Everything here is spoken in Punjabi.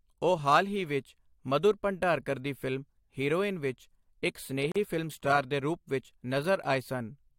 ਉਹ ਹਾਲ ਹੀ ਵਿੱਚ ਮਧੁਰ ਭੰਡਾਰਕਰ ਦੀ ਫ਼ਿਲਮ ਹੀਰੋਇਨ ਵਿੱਚ ਇੱਕ ਸਨੇਹੀ ਫ਼ਿਲਮ ਸਟਾਰ ਦੇ ਰੂਪ ਵਿੱਚ ਨਜ਼ਰ ਆਏ ਸਨ।